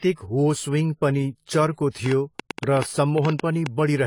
हुओसुइङ पनि चर्को थियो र सम्मोहन पनि